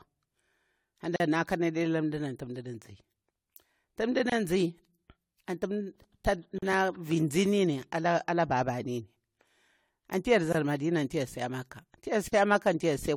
antu mda na kanadi ala mdani tum mdazi antu tana virzi ala babani antu yarza madina antu yarsi aha makka to yarza madina antu yarsi aha makka antu yar